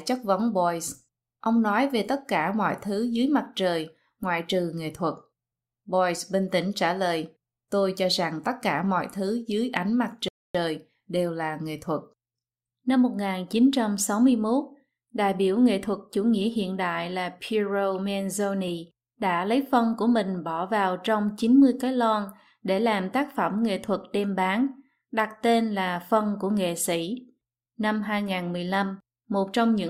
chất vấn Boyce. Ông nói về tất cả mọi thứ dưới mặt trời, ngoại trừ nghệ thuật. Boyce bình tĩnh trả lời, tôi cho rằng tất cả mọi thứ dưới ánh mặt trời đều là nghệ thuật. Năm 1961, đại biểu nghệ thuật chủ nghĩa hiện đại là Piero Manzoni đã lấy phân của mình bỏ vào trong 90 cái lon để làm tác phẩm nghệ thuật đem bán, đặt tên là phân của nghệ sĩ. Năm 2015, một trong những